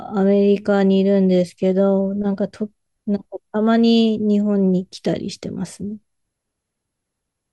アメリカにいるんですけど、なんかと、なんかたまに日本に来たりしてますね。